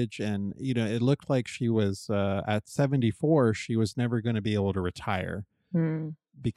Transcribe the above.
and you know it looked like she was uh, at 74 she was never going to be able to retire mm. because